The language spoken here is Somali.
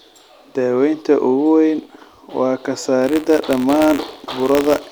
Daawaynta ugu weyn waa ka saarida dhammaan burada